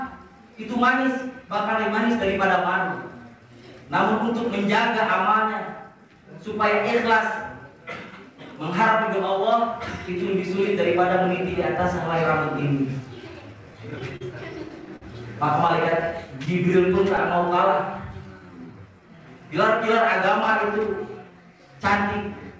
itu manis, bahkan lebih manis daripada madu. Namun untuk menjaga amannya supaya ikhlas mengharap hidup Allah itu lebih sulit daripada meniti di atas helai rambut ini. Maka malaikat Jibril pun tak mau kalah. Pilar-pilar agama itu cantik,